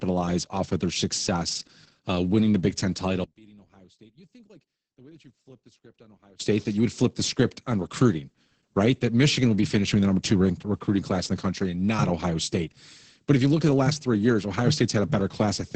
capitalize off of their success, uh, winning the Big Ten title, beating Ohio State. You think, like, the way that you flip the script on Ohio State, that you would flip the script on recruiting, right? That Michigan would be finishing the number two ranked recruiting class in the country and not Ohio State. But if you look at the last three years, Ohio State's had a better class, I